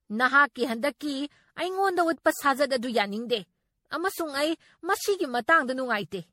ꯅꯍꯥꯛꯀꯤ ꯍꯟꯗꯛꯀꯤ ꯑꯩꯉꯣꯟꯗ ꯎꯠꯄ ꯁꯥꯖꯠ ꯑꯗꯨ ꯌꯥꯅꯤꯡꯗꯦ ꯑꯃꯁꯨꯡ ꯑꯩ ꯃꯁꯤꯒꯤ ꯃꯇꯥꯡꯗ ꯅꯨꯡꯉꯥꯏꯇꯦ꯫